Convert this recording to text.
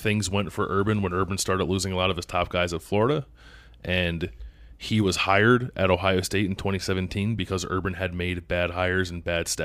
things went for Urban when Urban started losing a lot of his top guys at Florida. And he was hired at Ohio State in 2017 because Urban had made bad hires and bad staff